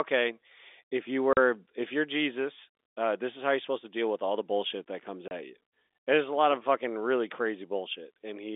okay, if you were, if you're Jesus, uh, this is how you're supposed to deal with all the bullshit that comes at you. And there's a lot of fucking really crazy bullshit, and